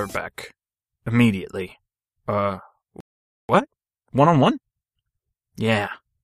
Faterbeck immediately. Uh, what? One on one? Yeah.